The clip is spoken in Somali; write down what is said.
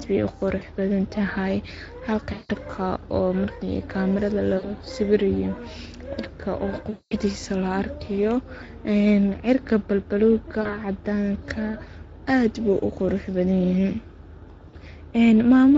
bay uquraxbadantahay, halka cirka oo marki camerada lagu sibiraye cirka oo quraxdisa laa arkayo cirka balbaluka cadanka aad buu uqurax badanyahay, en mamada